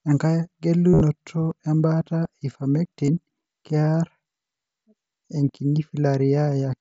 Engae gelunoto embaata, ivermectin, kear enkinyifilariae